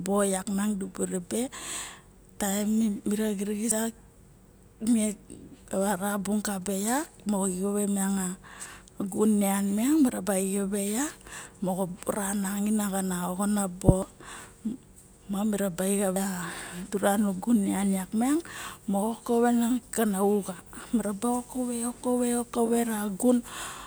bo yak miang dibu ribe taem mira xirixis yak xa ra bung kabe yak moxo exave miang a gun nian miang moxo ra nangain ana oxona bo ma miraba exave dura na gun nian miang moxo kove nanagain kana uxa miraba oxave okave ra gun